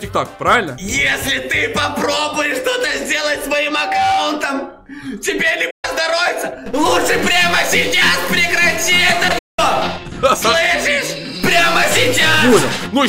Тик-так, правильно? Если ты попробуешь что-то сделать с моим аккаунтом, тебе не поздоровится. Лучше прямо сейчас прекрати это все. Слышишь? Прямо сейчас! Понял. Ну